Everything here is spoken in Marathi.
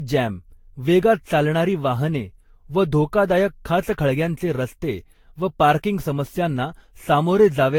जॅम, वेगात चालणारी वाहने व धोकादायक खाचखळग्यांचे रस्ते व पार्कींग समस्यांना सामोरे जावे